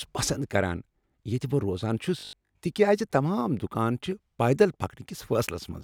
پسند کران ییٚتہ بہٕ روزان چھس تکیاز تمام دکان چھ پیدل پکنٕکِس فٲصلس منٛز۔